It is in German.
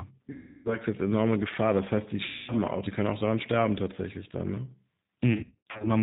sagst jetzt enorme Gefahr, das heißt, die sterben auch, die können auch daran sterben tatsächlich dann, ne? Mhm. Also man